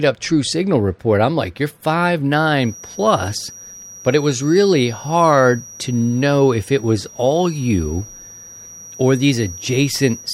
up true signal report. I'm like, you're five nine plus, but it was really hard to know if it was all you or these adjacent